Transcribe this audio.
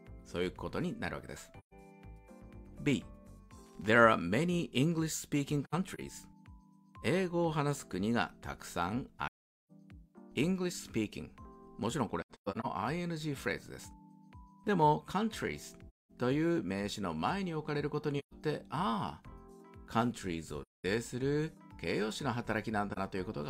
そういうことになるわけです。B There are many English speaking countries 英語を話す国がたくさんあEnglish speaking もちろんこれはただの ing フレーズです。でも countries という名詞の前に置かれることにてああ countries を定する形容詞の働きなんだなということが